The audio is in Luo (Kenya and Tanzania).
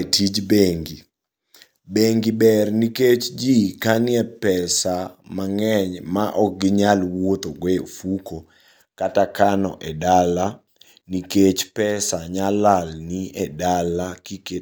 tij bengi. Bengi ber nikech jii kanie pesa mang'eny maok ginyal wuothogo e ofuko kata kano e dala nikech pesa nyalalni e dala kiketo